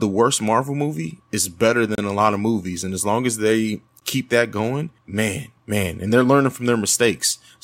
the worst Marvel movie is better than a lot of movies. And as long as they keep that going, man, man, and they're learning from their mistakes.